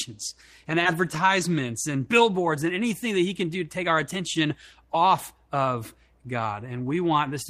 and advertisements and billboards and anything that he can do to take our attention off of God. And we want this to